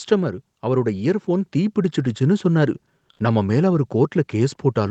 Customer அவரோட earphone தீ பிடிச்சிடுச்சுன்னு சொன்னாரு. நம்ம மேல அவரு கோர்ட்ல கேஸ் போட்டாலும்